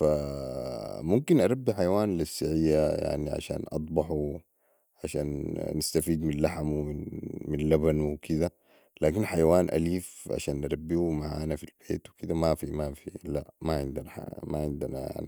ممكن أربي حيوان لي السعيه يعني عشان اضبحو يعني عشان نستفيد من لحمو من لبنو وكده لكن حيوان أليف عشان نربيهو معانا في البيت كده مافي مافي لا ماعندنا ماعندنا